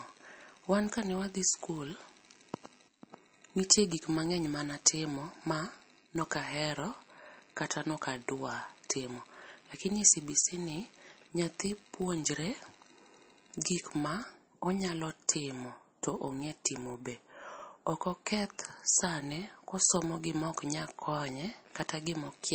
Wan ka ne wadhi skul ne nitie gik mangeny mane atimo ma ne ok ahero kata ne ok adwa timo. Lakini cbc ni nyathi puonjre gik m onya timo to ong'e timo be. ok oketh sane ka osomo gik ma ok nyal konye kata gi ma okia